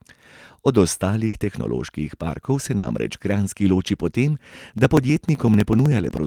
Od ostalih tehnoloških parkov se namreč kranjski loči po tem, da podjetnikom ne ponuja le prostorov,